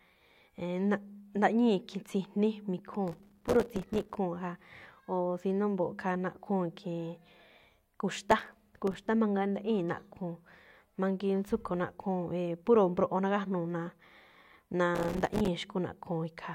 e̱e̱n, naꞌ-ndaꞌñíi̱ khi- tsi̱jní mi̱khúu̱n, puro tsijní iꞌkhúu̱n jaa̱. O si no mbo̱ꞌ, khaa naꞌkhúu̱n ikhiin ku̱xtá, kuxtá mangaa ndaꞌñíi̱ naꞌkhúu̱n. Mangiin tsúꞌkho̱ naꞌkúu̱n. E̱e̱ puro mbroꞌon nagájnuu̱ na̱a̱ na̱-ndaꞌñíi̱ xkú naꞌkhúu̱n ikhaa̱.